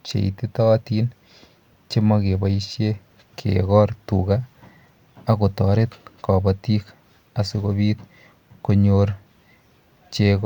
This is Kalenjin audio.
cheititootin chemakeboishe kekor tuga akotoret kabatik asikobit konyor chego